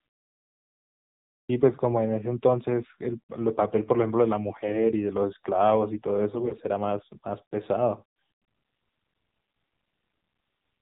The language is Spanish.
Sí, pues como en ese entonces el, el papel, por ejemplo, de la mujer y de los esclavos y todo eso, pues era más, más pesado.